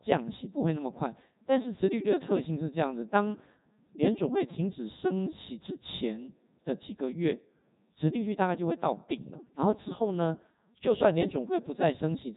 降息，不会那么快，但是殖利率的特性是这样子，当。联总会停止升息之前的几个月，殖利率大概就会到顶了。然后之后呢，就算联总会不再升息